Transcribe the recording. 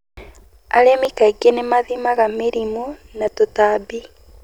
Arĩmi kaingĩ nĩmathimaga mĩrimũ na tũtambi.